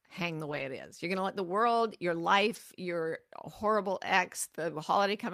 hang the way it is. You're going to let the world, your life, your horrible ex, the holiday coming